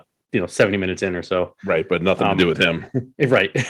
you know 70 minutes in or so. Right, but nothing um, to do um, with him. Eh, right.